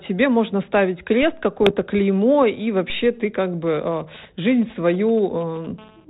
тебе можно ставить крест, какое-то клеймо, и вообще ты как бы э, жизнь свою